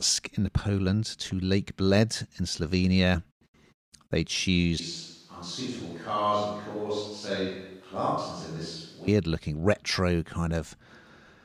in Poland to Lake Bled in Slovenia. They choose unsuitable cars, of course, so Clarkson's in this weird looking retro kind of